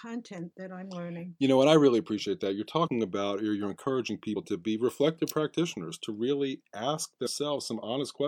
content that I'm learning. You know, and I really appreciate that. You're talking about, or you're encouraging people to be reflective practitioners, to really ask themselves some honest